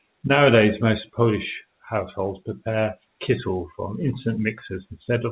Nowadays most Polish households prepare kissel from instant mixes instead